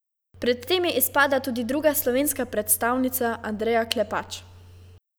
Pred tem je izpadla tudi druga slovenska predstavnica Andreja Klepač.